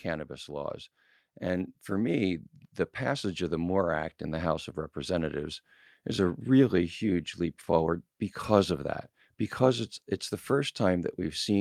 cannabis laws. And for me, the passage of the MORE Act in the House of Representatives is a really huge leap forward because of that, because it's, it's the first time that we've seen